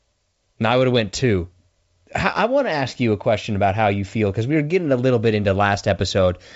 And I would have went two. I want to ask you a question about how you feel because we were getting a little bit into last episode,